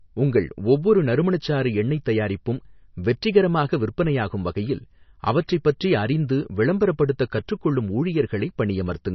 உங்கள் ஒவ்வொரு நறுமணச்சாறு எண்ணெய்த் தயாரிப்பும் வெற்றிகரமாக விற்பனையாகும் வகையில் அவற்றைப் பற்றி அறிந்து விளம்பரப்படுத்தக் கற்றுக்கொள்ளும் ஊழியர்களை பணியமர்த்துங்கள்.